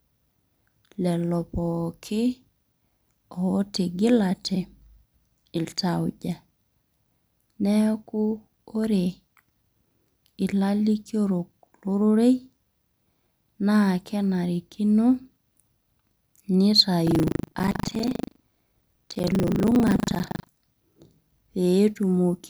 lelo pooki otigilate iltauja. Neeku ore ilalikiorok lororei, naa kenarikino nitayu ate, telulung'ata petumoki